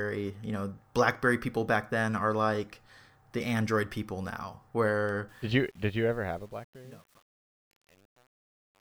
You know, BlackBerry people back then are like the Android people now. Where did you did you ever have a BlackBerry? No, fuck no. Any type? No. Oh,